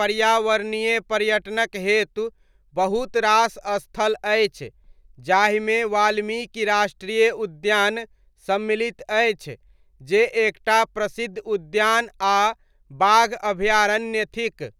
पर्यावरणीय पर्यटनक हेतु बहुत रास स्थल अछि, जाहिमे वाल्मीकि राष्ट्रीय उद्यान, सम्मलित अछि जे एक टा प्रसिद्ध उद्यान आ बाघ अभ्यारण्य थिक।